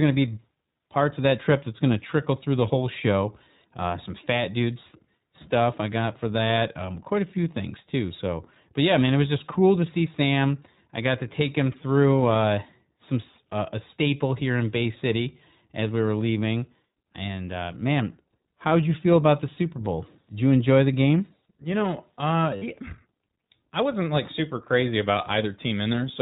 gonna be parts of that trip that's gonna trickle through the whole show. Uh, some fat dudes stuff I got for that. Um, quite a few things too. So, but yeah, man, it was just cool to see Sam. I got to take him through uh, some uh, a staple here in Bay City as we were leaving, and uh, man, how did you feel about the Super Bowl? Did you enjoy the game? You know, uh, I wasn't like super crazy about either team in there,